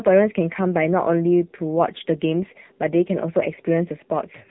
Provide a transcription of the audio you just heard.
Singaporeans can come by not only to watch the games but they can also experience the sports